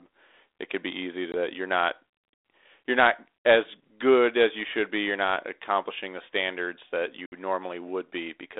it could be easy to that you're not you're not as good as you should be. You're not accomplishing the standards that you normally would be because